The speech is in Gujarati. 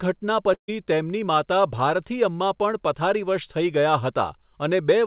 ઘટના પછી તેમની માતા ભારથીઅમ્મા પણ પથારીવશ થઈ ગયા હતા અને બે